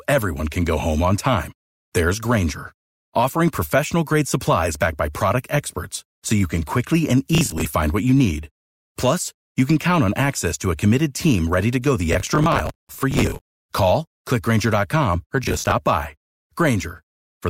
everyone can go home on time, there's Grainger, offering professional grade supplies backed by product experts so you can quickly and easily find what you need. Plus, you can count on access to a committed team ready to go the extra mile for you. Call, clickgrainger.com, or just stop by. Grainger, for